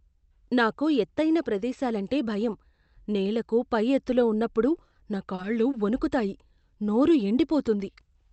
నాకు ఎత్తైన ప్రదేశాలంటే భయం. నేలకు పై ఎత్తులో ఉన్నప్పుడు నా కాళ్ళు వణుకుతాయి, నోరు ఎండిపోతుంది.